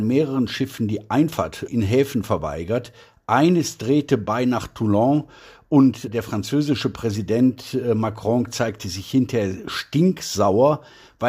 mehreren Schiffen die Einfahrt in Häfen verweigert. Eines drehte bei nach Toulon und der französische Präsident äh, Macron zeigte sich hinterher stinksauer,